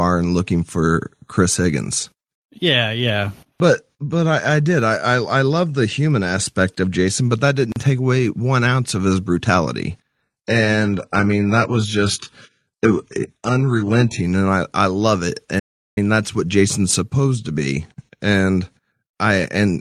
barn looking for Chris Higgins. Yeah, yeah. But but I, I did. I, I, I love the human aspect of Jason, but that didn't take away one ounce of his brutality. And I mean, that was just it, it, unrelenting, and I, I love it. And mean, that's what Jason's supposed to be. And I and